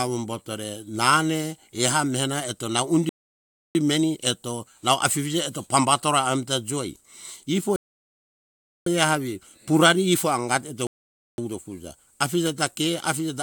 awo umbatore nane eha mena eto na undi meni eto nau afifije eto pambatora amita joi efo ehavi purari ifo angati jovure fuza afije ta ke afije ta